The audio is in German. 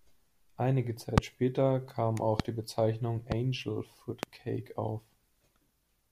Einige Zeit später kam auch die Bezeichnung Angel Food Cake auf.